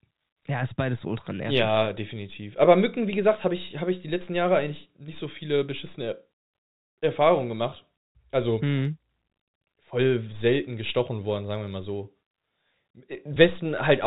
Ja, ist beides ultra nervig. Ja, definitiv. Aber Mücken, wie gesagt, habe ich, hab ich die letzten Jahre eigentlich nicht so viele beschissene Erfahrungen gemacht. Also mhm. voll selten gestochen worden, sagen wir mal so. Wespen halt